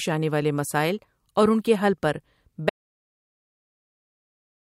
آنے والے مسائل اور ان کے حل پر